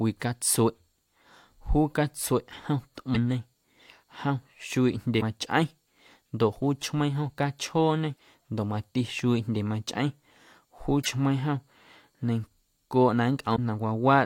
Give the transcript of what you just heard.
cwii catsueꞌ, juu catsueꞌ jom tꞌmaaⁿñe jom xuiiꞌ jndye machꞌeⁿ ndoꞌ juu chmeiiⁿ jom cachjooñe ndoꞌ mati xuiiꞌ jndye machꞌeⁿ juu chmeiiⁿ jom neiⁿncooꞌ na nncꞌoomñe na wawaaꞌ